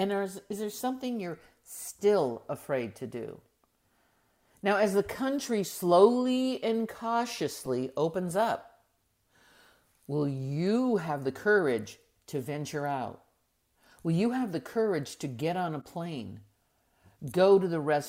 And is, is there something you're still afraid to do? Now, as the country slowly and cautiously opens up, will you have the courage to venture out? Will you have the courage to get on a plane, go to the